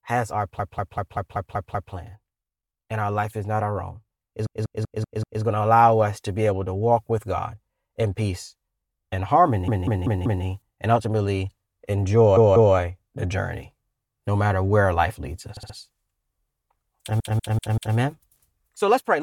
has our plan and our life is not our own is going to allow us to be able to walk with God in peace and harmony and ultimately enjoy the journey no matter where life leads us. Amen. So let's pray.